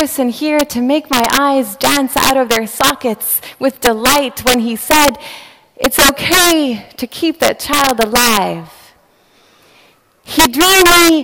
person here to make my eyes dance out of their sockets with delight when he said, It's okay to keep that child alive. He drew me